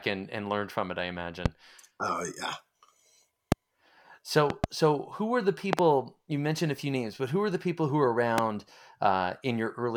and and learn from it i imagine oh yeah so so who were the people you mentioned a few names but who were the people who were around uh, in your early